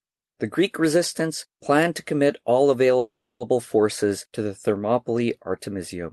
The Greek resistance planned to commit all available forces to the Thermopylae Artemisium